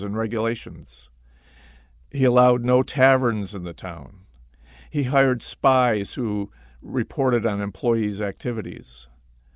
and regulations. He allowed no taverns in the town. He hired spies who reported on employees' activities.